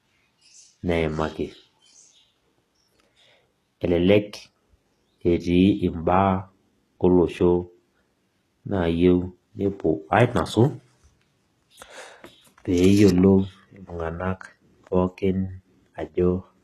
neimaki. Elelek etii imbaa olosho nayieu nepuo ainosu, peyiolou iltung'anak pookin ajo